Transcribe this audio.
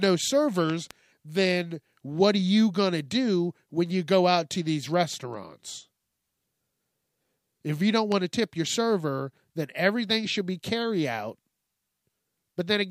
no servers, then what are you going to do when you go out to these restaurants? If you don't want to tip your server, then everything should be carry out. But then